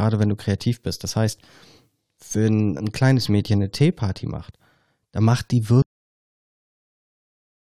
gerade wenn du kreativ bist. Das heißt, wenn ein kleines Mädchen eine Teeparty macht, dann macht die wirklich